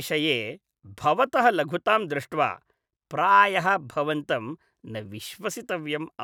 भवतः लघुतां दृष्ट्वा प्रायः भवन्तं न विश्वसितव्यम्